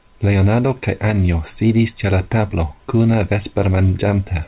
Leonardo kaj Anjo sidis ĉe la tablo, kune vespermanĝante.